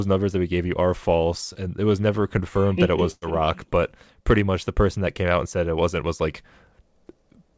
numbers that we gave you are false and it was never confirmed that it was the rock but pretty much the person that came out and said it wasn't was like